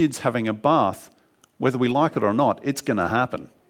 having a bath, whether we like it or not, it's going to happen.